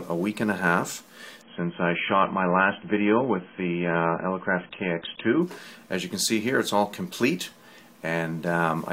a week and a half since I shot my last video with the uh, Elecraft KX2. As you can see here, it's all complete, and um, I